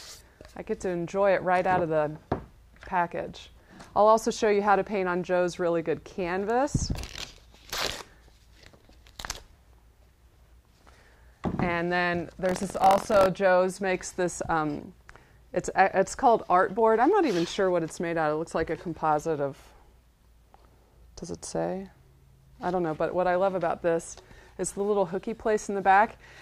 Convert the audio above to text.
I get to enjoy it right out of the package. I'll also show you how to paint on Joe's really good canvas. And then there's this also, Joe's makes this, um, it's, uh, it's called artboard. I'm not even sure what it's made out of. It looks like a composite of, does it say? I don't know, but what I love about this is the little hooky place in the back,